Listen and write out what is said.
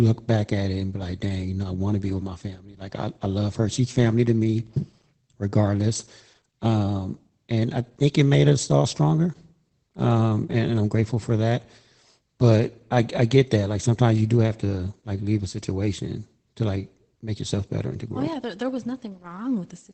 look back at it and be like, dang, you know, I want to be with my family. Like I, I love her. She's family to me, regardless. Um, and I think it made us all stronger. Um, and, and I'm grateful for that. But I, I get that. Like sometimes you do have to like leave a situation to like make yourself better and to grow. Oh yeah, there, there was nothing wrong with the